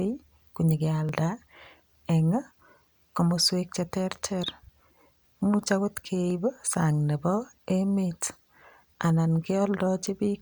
konyogealda eng komoswek cheterter. Imuch agot keib sang nebo emet anan keoldochi biik